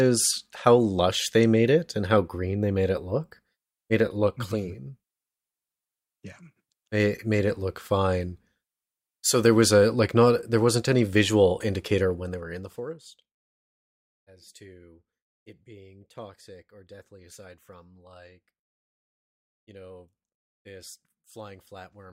is how lush they made it and how green they made it look. Made it look mm-hmm. clean. Yeah. They made it look fine. So there was a like not there wasn't any visual indicator when they were in the forest as to it being toxic or deathly aside from like you know this flying flatworm